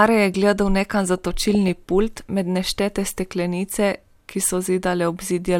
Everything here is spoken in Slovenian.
Mare je gledal nekam za točilni pult, med neštete steklenice, ki so zidale ozadje